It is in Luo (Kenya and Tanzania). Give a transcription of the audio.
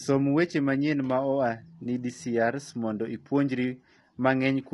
Som weche manyien moa NIDCRs mondo ipuonjri mang'eny